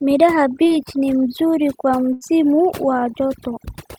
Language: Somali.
Miraha peach ni mzuri kwa msimu wa joto.